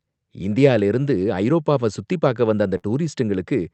இந்தியாலேர்ந்து ஐரோப்பாவ சுத்திப்பாக்க வந்த அந்த டூரிஸ்ட்டுங்களுக்கு